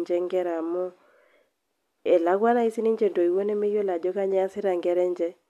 inkera amu elakua nai sininche intoiwuo nemeyiolo ajo kanyo easita inkera enche,